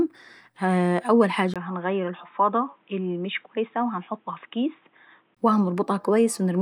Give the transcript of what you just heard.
اول حاجة هنغير الحفاضة اللي مش كويسة وهنحطها في كيس وهنربطها اكوس ونرميها